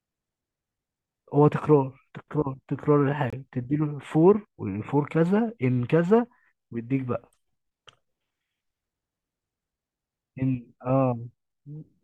هو تكرار تكرار تكرار الحاجه تديله فور والفور كذا ان كذا ويديك بقى ان اه